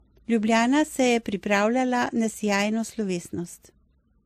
Ljubljana se je pripravljala na sijajno slovesnost.